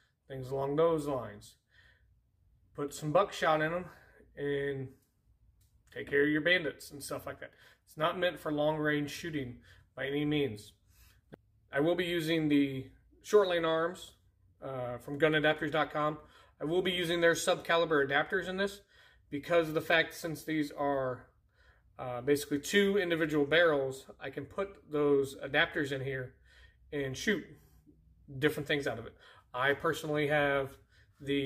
things along those lines. Put some buckshot in them and take care of your bandits and stuff like that. It's not meant for long range shooting by any means. I will be using the short lane arms uh, from gunadapters.com. I will be using their sub-caliber adapters in this because of the fact since these are uh, basically two individual barrels, I can put those adapters in here and shoot different things out of it. I personally have